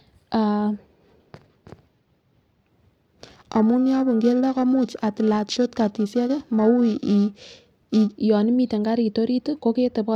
ah omunee yobun keldo imuch atilat shortcut tishek kii mou in yon imiten karit orit koketebote